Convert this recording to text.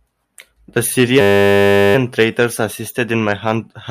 The Syrian traitors assisted in my